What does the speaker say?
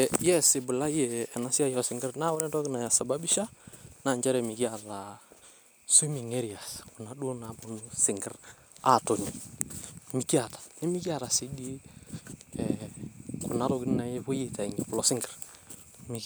yes ibulayie ena siai osinkir naa ore entoki naisababisha naa nchere mikiata swimming areas(c)kuna duoo nabulu isinkir atoni . miata ,nimikiata si di kuna tokitin napuoi aitayunyie kulo sinkir.